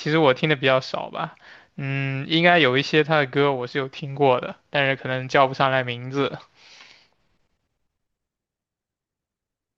其实我听的比较少吧，嗯，应该有一些她的歌我是有听过的，但是可能叫不上来名字。